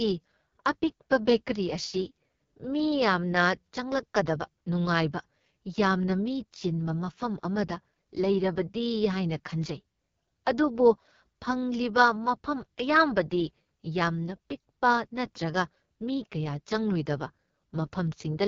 ꯑꯄꯤꯛꯄ ꯕꯦꯀꯔꯤ ꯑꯁꯤ ꯃꯤ ꯌꯥꯝꯅ ꯆꯪꯂꯛꯀꯗꯕ ꯅꯨꯡꯉꯥꯏꯕ, ꯌꯥꯝꯅ ꯃꯤ ꯆꯤꯟꯕ ꯃꯐꯝ ꯑꯃꯗ ꯂꯩꯔꯕꯗꯤ ꯍꯥꯏꯅ ꯈꯟꯖꯩ, ꯑꯗꯨꯕꯨ ꯐꯪꯂꯤꯕ ꯃꯐꯝ ꯑꯌꯥꯝꯕꯗꯤ ꯌꯥꯝꯅ ꯄꯤꯛꯄ ꯅꯠꯇ꯭ꯔꯒ ꯃꯤ ꯀꯌꯥ ꯆꯪꯂꯣꯏꯗꯕ ꯃꯐꯝꯁꯤꯡꯗ